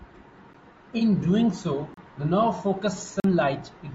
In doing so, the now focused sunlight